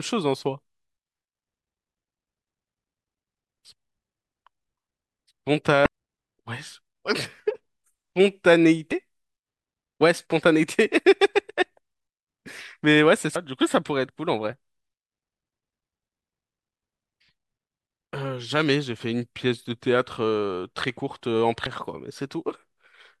chose en soi. Sponta... Ouais, spontanéité? Ouais, spontanéité. Mais ouais, c'est ça. Du coup, ça pourrait être cool en vrai. Euh, jamais j'ai fait une pièce de théâtre euh, très courte euh, en primaire, quoi, mais c'est tout.